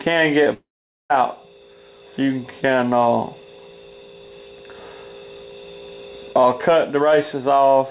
can get without. You can uh, I'll cut the races off